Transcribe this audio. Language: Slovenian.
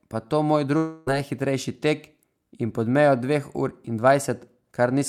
pa to moj drugi najhitrejši tek in pod mejo dveh ur in dvajset, kar ni